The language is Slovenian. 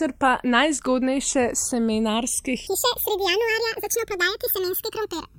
pa najzgodnejše semenarske hiše sredi januarja začno prodajati semenski krompir.